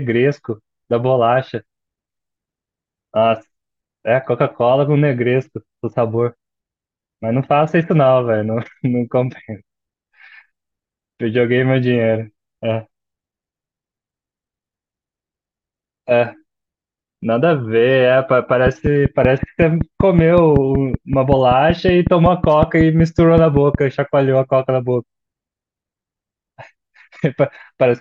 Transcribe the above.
negresco, da bolacha. Nossa, é Coca-Cola com negresco, o sabor. Mas não faça isso não, velho. Não, não comprei. Eu joguei meu dinheiro. É, é. Nada a ver, é, pa- parece, parece que você comeu um- uma bolacha e tomou a coca e misturou na boca, chacoalhou a coca na boca. Pa- Parece